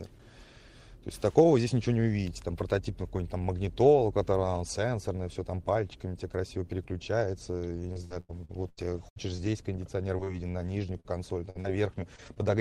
То есть такого здесь ничего не увидите. Там прототип какой-нибудь там магнитол, у которого он все там пальчиками тебе красиво переключается. Я не знаю, там вот тебе хочешь здесь кондиционер выведен на нижнюю консоль, там на верхнюю. Подогрев